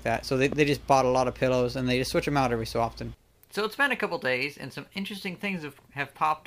that. So they, they just bought a lot of pillows and they just switch them out every so often. So it's been a couple days and some interesting things have, have popped